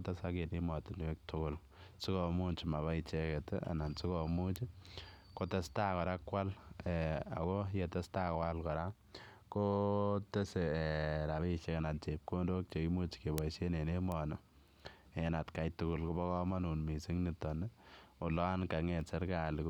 kotesaak en ematinweek tuguul che maboo ichegeet ii anan sikomuuch ii kotestai kora koyaal ako ye tesetai loyal kora ko tesetai rapisheek anan chepkondook cheimuuch kebaisheen eng emaniien at Kai tugul kobaa kamanut nitoon ii olaan kanget serikali